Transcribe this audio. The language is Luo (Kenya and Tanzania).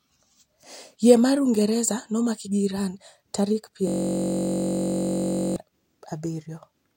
Yie mar uingereza nomaki gi Iran tarik piero mar abirio.